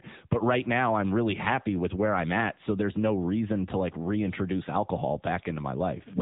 but right now I'm really happy with where I'm at. So there's no reason to like reintroduce alcohol back into my life.